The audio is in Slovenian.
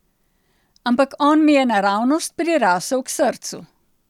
Ampak on mi je naravnost prirasel k srcu.